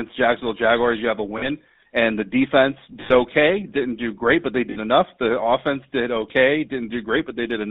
against Jacksonville Jaguars, you have a win, and the defense did okay, didn't do great, but they did enough. The offense did okay, didn't do great, but they did